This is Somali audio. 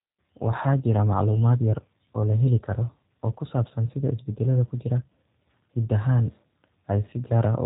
Waxaa jira macluumaad yar oo la heli karo oo ku saabsan sida isbeddellada ku jira hiddahan ay si gaar ah